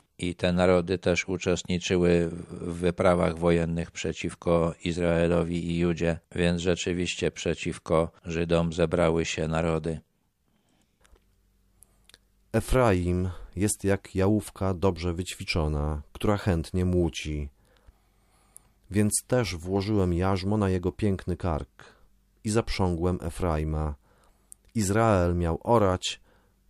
I te narody też uczestniczyły w wyprawach wojennych przeciwko Izraelowi i Judzie, więc rzeczywiście przeciwko Żydom zebrały się narody. Efraim jest jak jałówka dobrze wyćwiczona, która chętnie młóci. Więc też włożyłem jarzmo na jego piękny kark i zaprzągłem Efraima. Izrael miał orać,